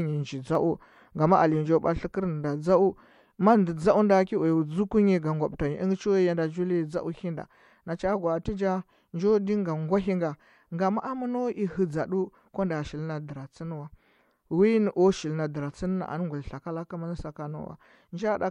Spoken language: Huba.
nji dza’u ngama alenya njo batlɚtɚ kɚmɚnda dza’u ma ndɚ dzau nda ki uya dzukunyi ga ngwabtanyi ɚngɚ cho yanda julnyi dzau kinda nacha gwaatɚ ja njo dinga ngwahinga ngama amɚno i hɚdkaɗu kwanda shilina dalatsɚn wa, winɚ o shili na dalatsɚn wa winɚ o shili na dalatsɚn anɚ nguli tlakala kɚmɚn sakanɚ wa nja ɗaka